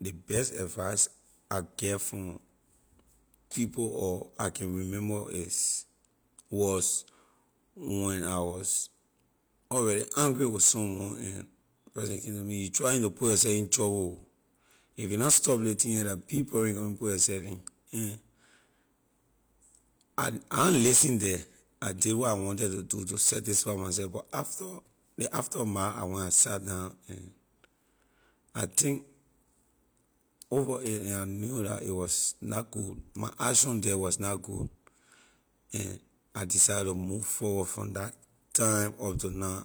best advise I get from people or I can remember is was when I was already angry with someone and ley person came to me you trying to put yourself in trouble ho if you na stop ley thing here la big problem you coming put yourself in and I i na listen the I did what I wanted to do to satisfy myself but after ley aftermath I went I sit down and I think over it and I knew la it was not good my action the was not good I decided to move forward but from that time up to now